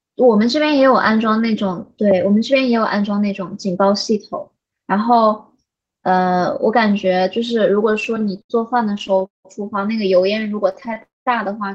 我们这边也有安装那种，对，我们这边也有安装那种警报系统，然后。呃，我感觉就是，如果说你做饭的时候，厨房那个油烟如果太大的话，